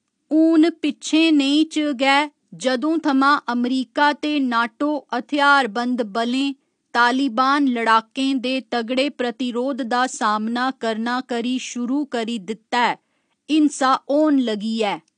हून पिच्छें नेही च गै जदूं थमां अमरीका ते नाटो हथ्यारबंद बलें तालिबान लड़ाकें दे तगड़े प्रतिरोध दा सामना करना करी शुरू करी दित्ता ऐ, हिंसा होन लगी ऐ।